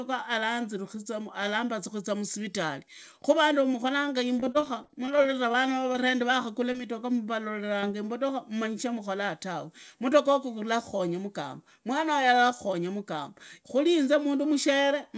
alanzirukiza musiritali, khu vandu va mukholonga imbodokha muloliza vana va varende vakagulia midoga mbalorera imbodokha mmanyi shamukhola tawe mudoga yogo gulakhukonya mugamba, mwanoyo alakhukhonya mugamba, khuli inze mundu mushere